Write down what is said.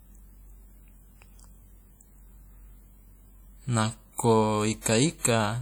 nako ika- ika